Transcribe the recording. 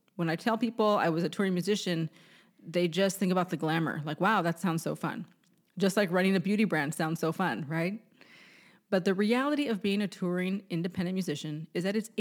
When I tell people I was a touring musician, they just think about the glamour like, wow, that sounds so fun. Just like running a beauty brand sounds so fun, right? But the reality of being a touring independent musician is that it's